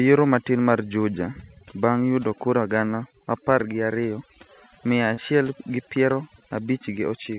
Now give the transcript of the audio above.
yiero matin mar Juja bang' yudo kura gana apar gi ariyo, mia achiel gi piero abich gi ochiko